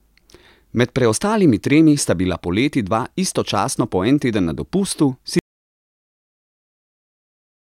Med preostalimi tremi sta bila poleti dva istočasno po en teden na dopustu,